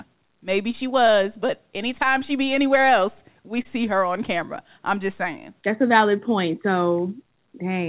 Maybe she was, but anytime she be anywhere else, we see her on camera. I'm just saying. That's a valid point. So,